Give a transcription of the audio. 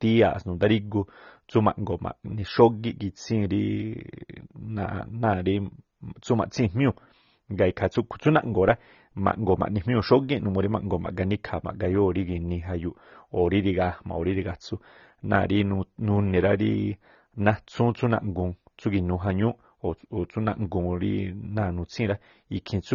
maki̱tíyáa̱ꞌ ndáriguu tsú maꞌngo̱o̱ maꞌni xógíꞌ gitsii̱n ríí naaꞌ- náa̱- rí tsú maꞌtsíi̱n jmiúu̱ ngaa̱ ikhaa tsú- tsú- naꞌngo̱o̱ rá maꞌngo̱o̱ maꞌnii̱ jmiúu̱ xógii̱nꞌ numuu rí maꞌganí ikhaa̱ ma̱ꞌgayoo̱ rí gi̱nii jayuu, o̱ rí rigajma̱ o̱ rí rigatsú. Náa̱ rí muni̱ rá natsúún tsú naꞌnguu̱n naꞌnguu̱n tsú ginuu jañúú o tsú naꞌguu̱n náa̱ nutsíi̱n rá, ikhin